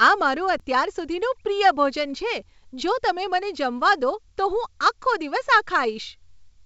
આ મારું અત્યાર સુધીનું પ્રિય ભોજન છે, જો તમે મને જમવા દો, તો હું આખો દિવસ આ ખાઈશ.